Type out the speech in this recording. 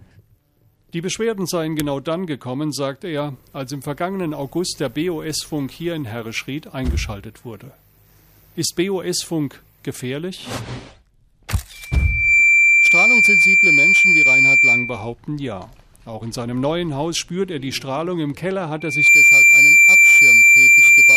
Die Beschwerden seien genau dann gekommen, sagt er, als im vergangenen August der BOS-Funk hier in Herrischried eingeschaltet wurde. Ist BOS-Funk gefährlich? Strahlungssensible Menschen wie Reinhard Lang behaupten ja. Auch in seinem neuen Haus spürt er die Strahlung. Im Keller hat er sich deshalb einen Abschirmkäfig gebaut.